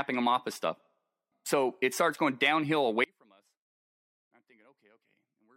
them off of stuff. So it starts going downhill away